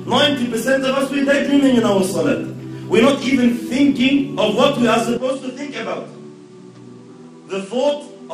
90% of us, we're daydreaming in our salat. We're not even thinking of what we are supposed to think about the thought